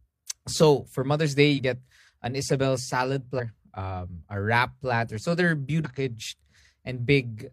So for Mother's Day, get an Isabel salad um, a wrap platter. So they're beautifully packaged and big.